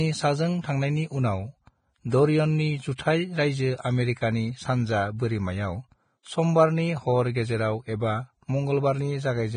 साजों थांनायनि उनाव , डोरियननि जुथाइ रायजो आमेरिकानि सानजा बोरिमायाव समबारनि हर गेजेराव एबा मंगलबारनि